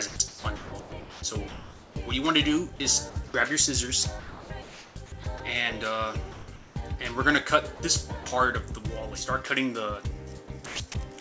on your wallet. So what you want to do is grab your scissors and uh, and we're gonna cut this part of the wallet. Start cutting the